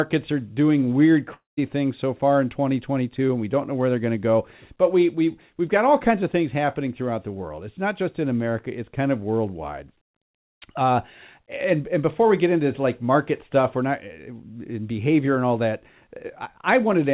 markets are doing weird crazy things so far in 2022 and we don't know where they're going to go but we we we've got all kinds of things happening throughout the world it's not just in america it's kind of worldwide uh, and and before we get into this like market stuff, we're not uh, in behavior and all that. I wanted to